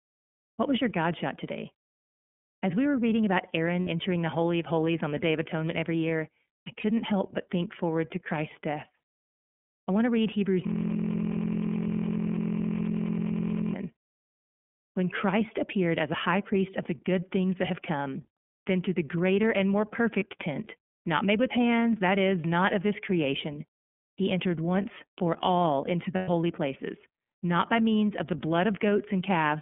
What was your God shot today? As we were reading about Aaron entering the Holy of Holies on the Day of Atonement every year, I couldn't help but think forward to Christ's death. I want to read Hebrews in. When Christ appeared as a high priest of the good things that have come, then through the greater and more perfect tent, not made with hands, that is, not of this creation, he entered once for all into the holy places not by means of the blood of goats and calves,